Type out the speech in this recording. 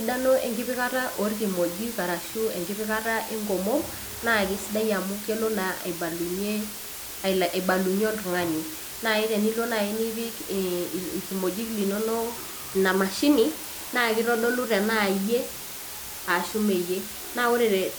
esidano enkipikata orkimojik arashu enkipikata enkomom naa kisidai amu kelo naa aibalunyie ael aibalunyie oltung'ani naaji tenelo naaji nipik irkimojik linonok ina mashini naa kitodolu tanaa iyie ashu mee iyie naa ore